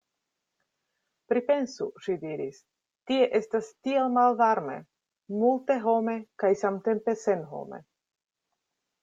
Pripensu, ŝi diris, tie estas tiel malvarme, multehome kaj samtempe senhome.